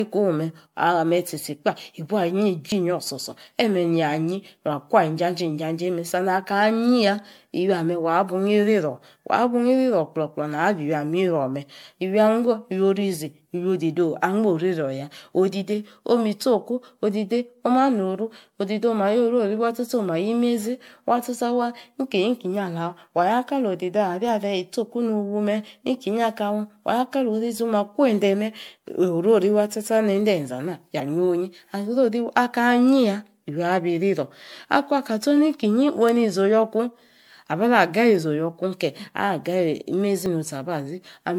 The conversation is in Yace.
me'ame tsi tsi kpa ibuaa'yi lyi inyoor sor sor. eme nia yi nung a’ kwa wu injanjei injanjei me'. sam aka yi ya iwiame’ wa buug iriro. oriro kplo kplo na bii wi ame abirirome. iwi angba iwi orizi. iwi'odidei oo’ angbo riro ya odidei omi ts'oku. odidei omanoru. odidei oma yo’ orori wa tcha tcha waa’ ikinyi ikinyi ala waa. wa ya kili odidei aria rom itsi oku nowu me'. ikinyi aka wa. wa ya'kali orize oma kwe endeme. orori waa neidei enza na. yaa yonyi. akaa yi ya. iwi abi riro yaa yonyi. akaa yi ya. iwi abi riro akung a'kaa tsor nikinyi. woyi na ba ya kung?aba ba ga yi izi okuu yoor kun ke a'gayi meizi ni utsi aba zi ame